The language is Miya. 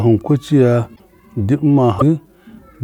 bahɨn kuciya, dibi maha